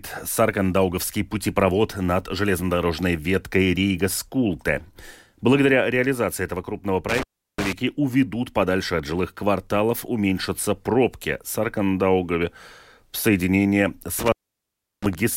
Саркандауговский путепровод над железнодорожной веткой Рига-Скулте. Благодаря реализации этого крупного грузовики уведут подальше от жилых кварталов, уменьшатся пробки. Саркандаугове соединение с магистралью.